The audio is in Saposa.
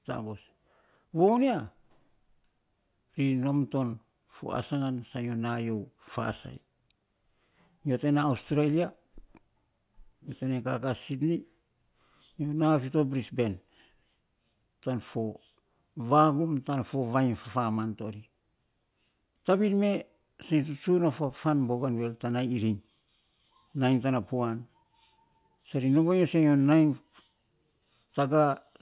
taabos vou nia ri nom to fo asagan ya sa nyo na karasai. Nyo te na ostrailia nyo te nainy kaka sidri nyo na fi to brisben tan fo vagun tan fo vainy fafaman tori, tabin me sa nyo tsutsun of a fan bogenvil tana fo iring nainy tana puan sari nom vanyo sa nyo niain taga